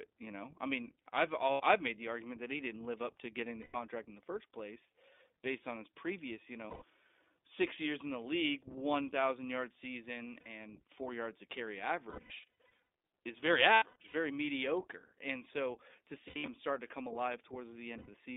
it. You know, I mean, I've all, I've made the argument that he didn't live up to getting the contract in the first place, based on his previous, you know, six years in the league, one thousand yard season, and four yards a carry average is very average, very mediocre. And so to see him start to come alive towards the end of the season